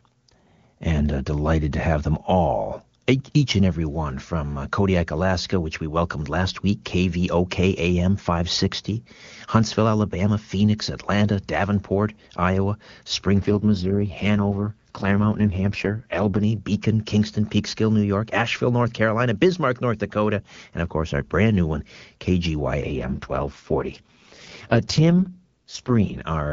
And uh, delighted to have them all, each and every one from uh, Kodiak, Alaska, which we welcomed last week, KVOK AM 560, Huntsville, Alabama, Phoenix, Atlanta, Davenport, Iowa, Springfield, Missouri, Hanover, Claremont, New Hampshire, Albany, Beacon, Kingston, Peekskill, New York, Asheville, North Carolina, Bismarck, North Dakota, and of course our brand new one, KGYAM 1240. Uh, Tim Spreen, our